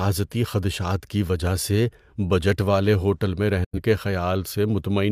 حفاظتی خدشات کی وجہ سے بجٹ والے ہوٹل میں رہنے کے خیال سے مطمئن